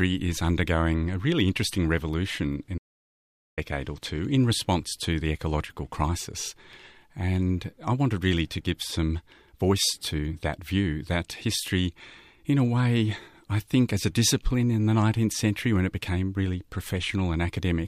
is undergoing a really interesting revolution in decade or two in response to the ecological crisis. And I wanted really to give some voice to that view that history, in a way, I think as a discipline in the 19th century when it became really professional and academic,